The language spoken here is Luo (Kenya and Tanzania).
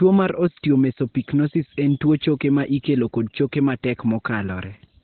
tuo mar Osteomesopyknosis en tuo choke ma ikelo kod choke matek mokalore